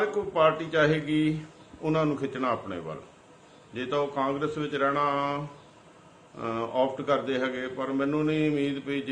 ਕੋਈ ਪਾਰਟੀ ਚਾਹੇਗੀ ਉਹਨਾਂ ਨੂੰ ਖਿੱਚਣਾ ਆਪਣੇ ਵੱਲ ਜੇ ਤਾਂ ਉਹ ਕਾਂਗਰਸ ਵਿੱਚ ਰਹਿਣਾ ਆਪਟ ਕਰਦੇ ਹੈਗੇ ਪਰ ਮੈਨੂੰ ਨਹੀਂ ਉਮੀਦ ਪਈ